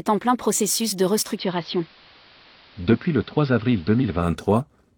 est en plein processus de restructuration. Depuis le 3 avril 2023,